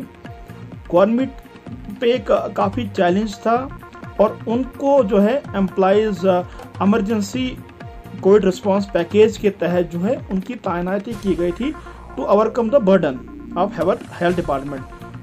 government पे एक काफ़ी चैलेंज था और उनको जो है employees emergency COVID response package के तहत जो है उनकी तैनाती की गई थी to overcome the burden of heavier health department